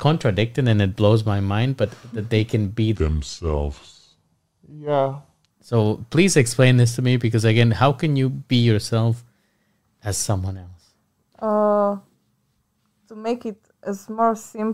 contradicting and it blows my mind but that they can be themselves yeah so please explain this to me because again how can you be yourself as someone else uh to make it as more simple